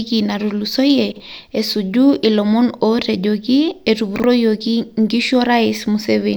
natulusoyie esuju ilomon otejoki etupuroyioki nkishu orais Museveni.